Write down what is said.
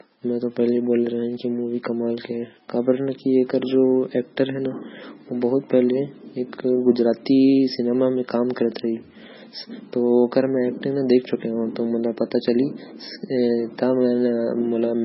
तोके तो पहले ही बोले रहे। की ए फ़िल्म कमाल के है। क्योकि एकर में जो हीरो हवे ओके में जानतो। पहले भी कुछ फ़िल्म में काम कर चुकिस है। एकर ट्रेलर भी देखे रहेन बढ़िया रहिस। एकर